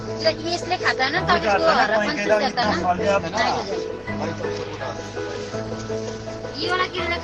ये इसलिए खाता है ना तब इसको हरा पन चलता है ना